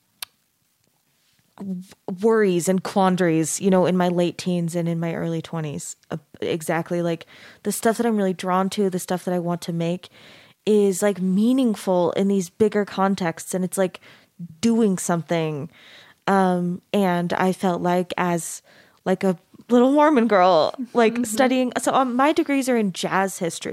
worries and quandaries, you know, in my late teens and in my early 20s. Uh, exactly like the stuff that I'm really drawn to, the stuff that I want to make is like meaningful in these bigger contexts and it's like doing something. Um and I felt like as like a little Mormon girl like mm-hmm. studying so um, my degrees are in jazz history